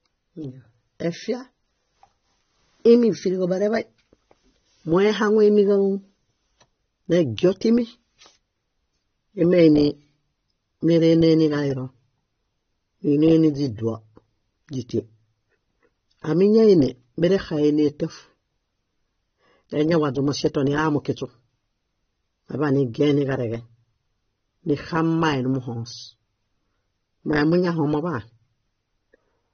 Efia, iimifiriġo bareḃay, moo ehaŋuemiġalom, negio timi, ee meini mérene niġalirõ, níne niźiduo, źítub. Aa míñaene, mérexaheene táf. Eñawaźu moŝeto, nila mukiśu aḃaan nigien niġareġe, nixa mmahe nimuhõs, mmahe muñahõ moḃaan